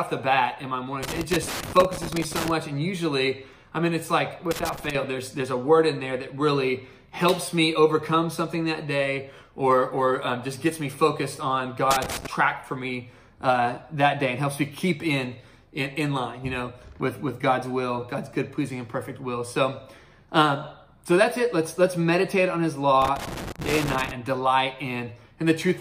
off the bat in my mornings. It just focuses me so much, and usually, I mean, it's like without fail. There's there's a word in there that really helps me overcome something that day, or or um, just gets me focused on God's track for me uh, that day and helps me keep in, in, in line, you know, with with God's will, God's good, pleasing, and perfect will. So, um, so that's it. Let's let's meditate on His law day and night and delight in and the truth